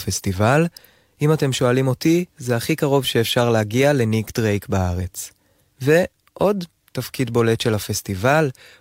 בפסטיבל. אם אתם שואלים אותי, זה הכי קרוב שאפשר להגיע לניק דרייק בארץ. ועוד תפקיד בולט של הפסטיבל